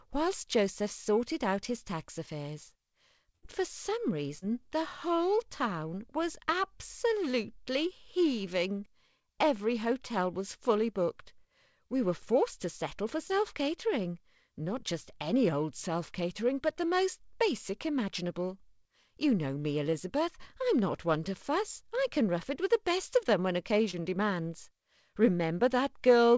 whilst Joseph sorted out his tax affairs. But for some reason, the whole town was absolutely heaving. Every hotel was fully booked. We were forced to settle for self catering. Not just any old self catering, but the most basic imaginable. You know me, Elizabeth. I'm not one to fuss. I can rough it with the best of them when occasion demands. Remember that Girl